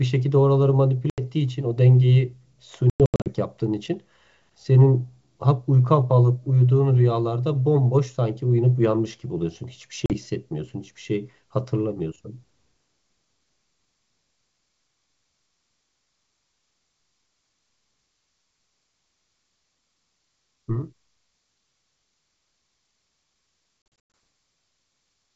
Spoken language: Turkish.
bir şekilde oraları manipüle ettiği için o dengeyi suni olarak yaptığın için senin hap uyku hapı alıp uyuduğun rüyalarda bomboş sanki uyanıp uyanmış gibi oluyorsun. Hiçbir şey hissetmiyorsun. Hiçbir şey hatırlamıyorsun. Hı?